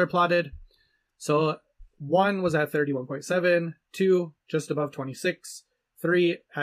are plotted. So one was at 31.7, two just above 26, three at